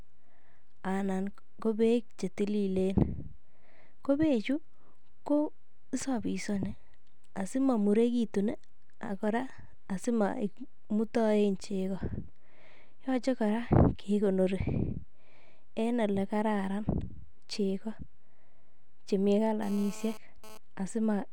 anan ko beek che tililen. Ko beechu kosafishani asimomurekitun kora asimamutaen chego yoche kora kekonori en ole kararan chego chemi kalanisiek asimawechok